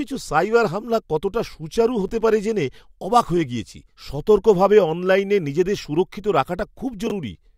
কিছু সাইবার হামলা কতটা সুচারু হতে পারে জেনে অবাক হয়ে গিয়েছি! সতর্কভাবে অনলাইনে নিজেদের সুরক্ষিত রাখাটা খুব জরুরি।